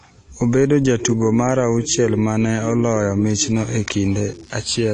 Obedojatugo mar auchiel ma ne oloyo michno e kinde achiel.